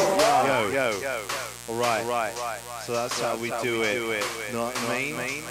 Yo, yo, All right, right. So that's, so how, that's we how, we, do, it. do it. Know what I mean? mean?